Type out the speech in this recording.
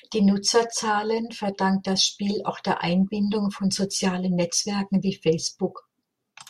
Die Nutzerzahlen verdankt das Spiel auch der Einbindung von sozialen Netzwerken wie Facebook.